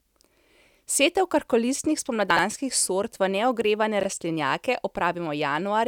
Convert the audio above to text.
Setev krhkolistnih spomladanskih sort v neogrevane rastlinjake opravimo januarja